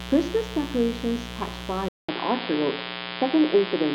Christmas decorations catch fire at Orchard Rd second incident